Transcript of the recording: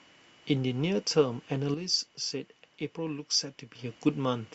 in the near term analysts said April looks set to be A good month